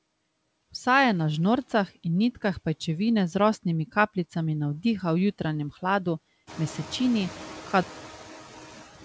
Vsa je na žnorcah in nitkah pajčevine z rosnimi kapljicami navdiha v jutranjem hladu, mesečini, kadar